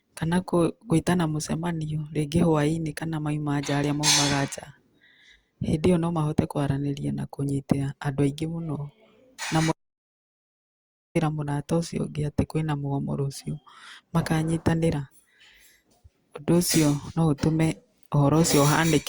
kana gũĩtana mũcemanio rĩngĩ hwainĩ kana maima nja arĩa maumaga nja, hĩndĩ ĩyo no mahote kũaranĩria na kũnyitĩra andũ aingĩ mũno, na kũĩra mũrata ũcio ũngĩ atĩ kwĩna mũgomo rũcio makanyitanĩra. Ũndũ ũcio no ũtũme ũhoro ũcio ũhanĩke